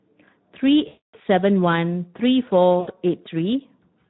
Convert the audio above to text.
three seven one three four eight three